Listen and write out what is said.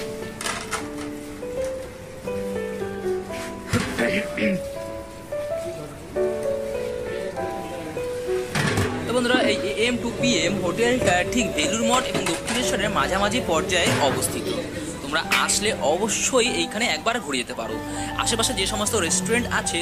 এই M two P M হোটেলটা ঠিক বেলুর মঠ এবং দক্ষিণেশ্বরের মাঝামাঝি পর্যায়ে অবস্থিত তোমরা আসলে অবশ্যই এইখানে একবার ঘুরে যেতে পারো আশেপাশে যে সমস্ত রেস্টুরেন্ট আছে